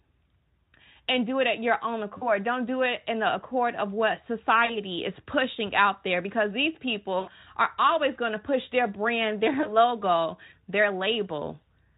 and do it at your own accord. Don't do it in the accord of what society is pushing out there because these people are always going to push their brand, their logo, their label